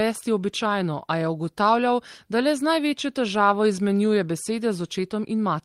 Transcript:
vesti običajno, a je ugotavljal, da le z največjo težavo izmenjuje besede z očetom in